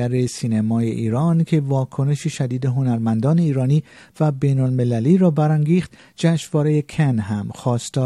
سینمای ایران که واکنش شدید هنرمندان ایرانی و بین المللی را برانگیخت جشنواره کن هم خواستار